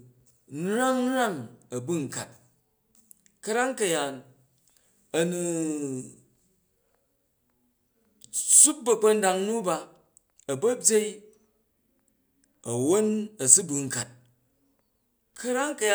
nrang u̱ mrang a̱ bu̱nkat ka̱ram ka̱yaan a̱ nu tsuup ba̱kpa̱ndang nu ba a̱ ba byei a̱won a̱ su bu nkat, ka̱ram ka̱yaan